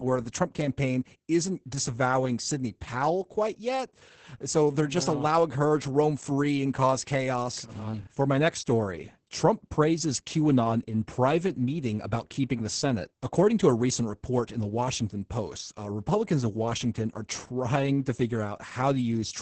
where the Trump campaign isn't disavowing Sidney Powell quite yet, so they're just no. allowing her to roam free and cause chaos. God. For my next story, Trump praises QAnon in private meeting about keeping the Senate. According to a recent report in the Washington Post, uh, Republicans in Washington are trying to figure out how to use